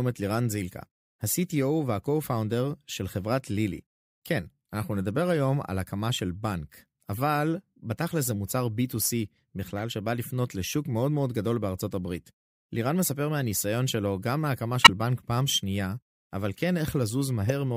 את לירן זילקה, ה-CTO וה-co-founder של חברת לילי. כן, אנחנו נדבר היום על הקמה של בנק, אבל בתכל'ס זה מוצר B2C בכלל שבא לפנות לשוק מאוד מאוד גדול בארצות הברית. לירן מספר מהניסיון שלו גם מהקמה של בנק פעם שנייה, אבל כן איך לזוז מהר